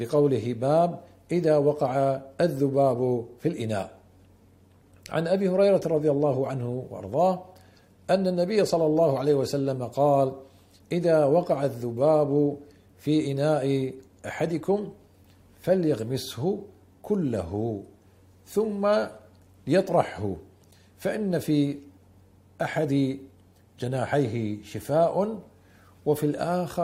بقوله باب اذا وقع الذباب في الاناء عن ابي هريره رضي الله عنه وارضاه ان النبي صلى الله عليه وسلم قال اذا وقع الذباب في إناء أحدكم فليغمسه كله ثم يطرحه فإن في أحد جناحيه شفاء وفي الآخر